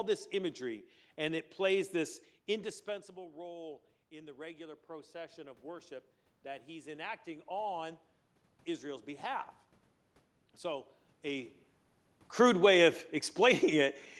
this imagery, and it plays this indispensable role in the regular procession of worship that he's enacting on Israel's behalf. So, a crude way of explaining it